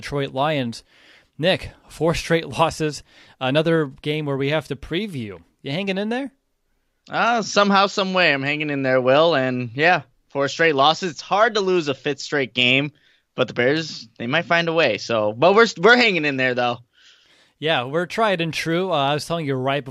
Detroit Lions. Nick, four straight losses, another game where we have to preview. You hanging in there? Uh, somehow, some way, I'm hanging in there, Will. And yeah, four straight losses. It's hard to lose a fifth straight game but the Bears they might find a way. So, but we're we're hanging in there though. Yeah, we're tried and true. Uh, I was telling you right